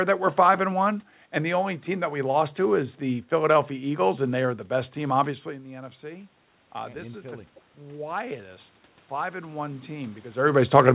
that we're five and one? And the only team that we lost to is the Philadelphia Eagles, and they are the best team, obviously, in the NFC. Uh, this is Philly. the quietest five and one team because everybody's talking